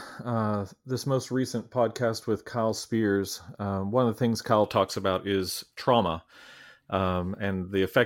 uh, this most recent podcast with Kyle Spears. Uh, one of the things Kyle talks about is trauma um, and the effect